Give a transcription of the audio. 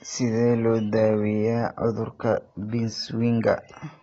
Sidee loo daweeyaa cudurka Binswanger?